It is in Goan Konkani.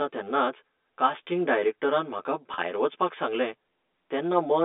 तेन्नाच कास्टिंग डायरॅक्टरान म्हाका भायर वचपाक सांगलें, तेन्ना मन